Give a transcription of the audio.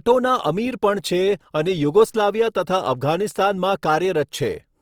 નાટોના અમિર પણ છે અને યુગોસ્લાવિયા તથા અફધાનિસ્તાનમાં કાર્યરત છે.